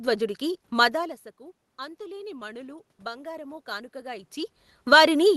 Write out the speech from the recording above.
ఋతుధ్వజుడికి, మదాలసకు, అంతులేని మణులూ, బంగారము కానుకగా ఇచ్చి, వారిని